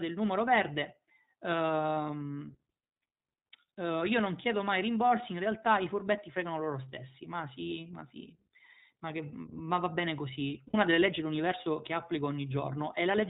il numero verde. Uh, Uh, io non chiedo mai rimborsi, in realtà i furbetti fregano loro stessi, ma sì, ma sì, ma, che, ma va bene così. Una delle leggi dell'universo che applico ogni giorno è la legge